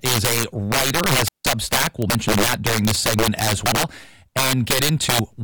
is a writer, has Substack. We'll mention that during this segment as well and get into